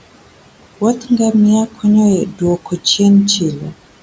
wuodh ngamia konyo e duoko chien chilo.